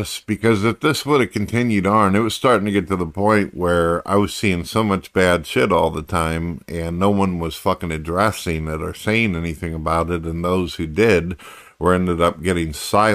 this because if this would have continued on, it was starting to get to the point where I was seeing so much bad shit all the time and no one was fucking addressing it or saying anything about it. And those who did were ended up getting silenced